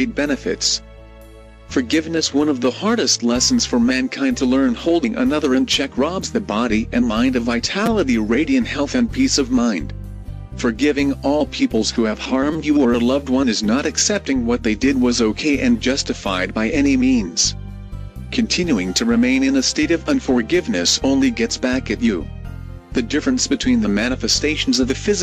benefits. Forgiveness one of the hardest lessons for mankind to learn holding another in check robs the body and mind of vitality, radiant health and peace of mind. Forgiving all peoples who have harmed you or a loved one is not accepting what they did was okay and justified by any means. Continuing to remain in a state of unforgiveness only gets back at you. The difference between the manifestations of the physical,